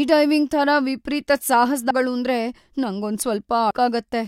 Skydiving ಥರ ವಿಪರೀತದ್ ಸಾಹಸ್ದಾಟ್‌ಗಳೂಂದ್ರೆ ನಂಗೊಂದ್ಸ್ವಲ್ಪ ಅಳುಕಾಗತ್ತೆ.